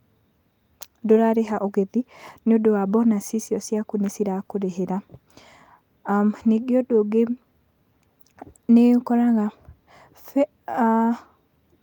ndũrarĩha ũgĩthiĩ nĩ ũndũ wa bonus icio ciaku cirakũrĩhĩra. Ningĩ ũndũ ũngĩ nĩ ũgakora